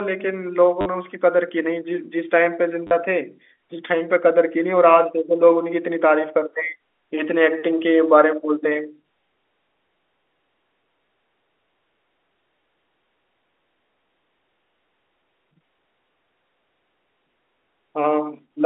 लेकिन लोगों ने उसकी कदर की नहीं जिस जिस टाइम पे जिंदा थे जिस टाइम पे कदर की नहीं और आज देखो लोग उनकी इतनी तारीफ करते हैं इतने एक्टिंग के बारे में बोलते हैं हाँ